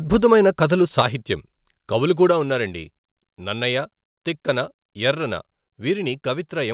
అద్భుతమైన కథలు సాహిత్యం. కవులు కూడా ఉన్నారండి, నన్నయ తిక్కన ఎఱ్ఱన వీరిని కవిత్రయం